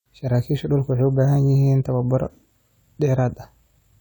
Saraakiisha dhulku waxay u baahan yihiin tababaro dheeraad ah.